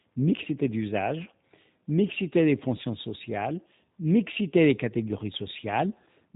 Mixité d'usage, mixité des fonctions sociales, mixité des catégories sociales,